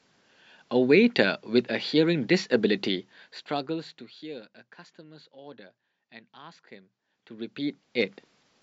a waiter with a hearing disability struggles to hear a customer's order and asks him to repeat it